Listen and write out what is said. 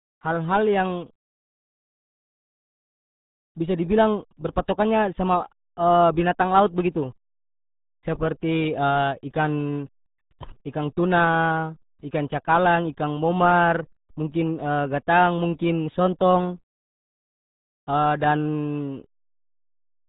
hal-hal yang bisa dibilang berpatokannya sama binatang laut begitu seperti ikan ikang tuna ikang cakalang ikang momar mungkin gatang mungkin sontong dan